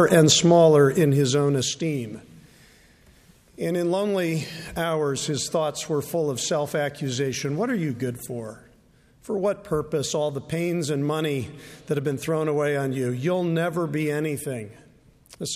and smaller in his own esteem. And in lonely hours, his thoughts were full of self accusation. What are you good for? For what purpose all the pains and money that have been thrown away on you? You'll never be anything. This